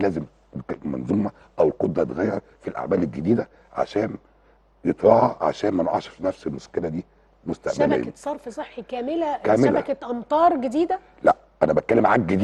لازم المنظومه او القدره تتغير في الاعمال الجديده عشان يتراعى عشان ما نقعش في نفس المشكله دي مستقبلا شبكه صرف صحي كامله, كاملة. شبكه امطار جديده لا انا بتكلم على الجديد